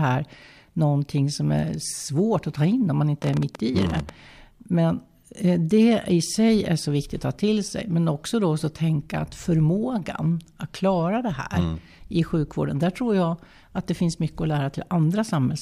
här någonting som är svårt att ta in om man inte är mitt i mm. det. Men Eh, det i sig är så viktigt att ta till sig. Men också då så tänka att förmågan att klara det här mm. i sjukvården. Där tror jag att det finns mycket att lära till andra